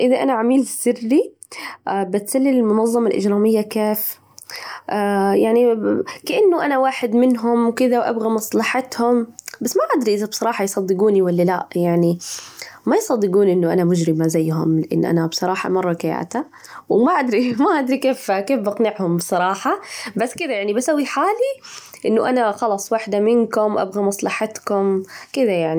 أنا عميل سري بتسلل للمنظمة الإجرامية، كيف؟ يعني كأنه أنا واحد منهم وكده، وأبغى مصلحتهم، بس ما أدري إذا بصراحة يصدجوني ولا لا، يعني ما يصدجوني إنه أنا مجرمة زيهم لإن أنا بصراحة مرة كياتة، وما أدري و ما أدري كيف، كيف بقنعهم صراحة بس كده، يعني بسوي حالي إنه أنا خلاص واحدة منكم، أبغى مصلحتكم كذا يعني.